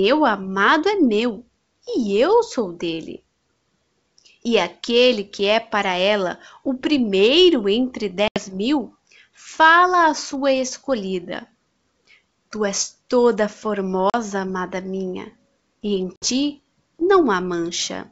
meu amado é meu e eu sou dele. E aquele que é para ela o primeiro entre dez mil, fala à sua escolhida: Tu és toda formosa, amada minha, e em ti não há mancha.